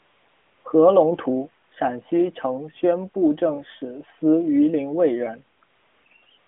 何龙图，陕西承宣布政使司榆林卫人。